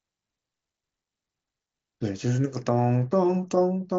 对，就是那个咚咚咚咚